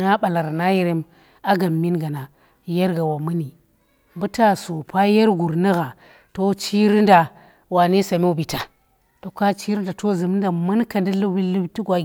nba balar na yerem a gamman gaana, yer gur nu gha to chi nda wane semu vita toka chiri nda to zumndinda munkandi liwit liwit tu gwa